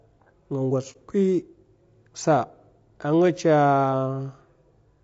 teme nga che koè sa anga